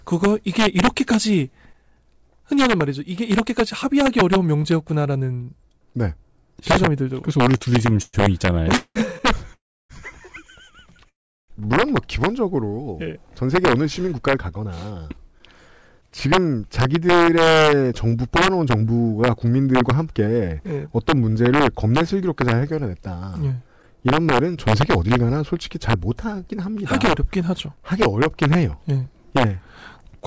그거 이게 이렇게까지 흔히 하는 말이죠. 이게 이렇게까지 합의하기 어려운 명제였구나라는 네. 실감이 들죠 그래서 우리 둘이 지금 조용히 있잖아요. 물론 뭐 기본적으로 네. 전 세계 어느 시민 국가를 가거나 지금 자기들의 정부 뽑아놓은 정부가 국민들과 함께 예. 어떤 문제를 겁내 슬기롭게 잘 해결해냈다. 예. 이런 말은 전 세계 어딜 가나 솔직히 잘 못하긴 합니다. 하기 어렵긴 하죠. 하기 어렵긴 해요. 예. 예.